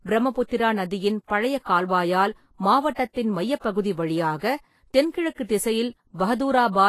பிரம்மபுத்திரா நதியின் பழைய கால்வாயால் மாவட்டத்தின் மையப்பகுதி வழியாக தென்கிழக்கு திசையில் பஹதூராபாத்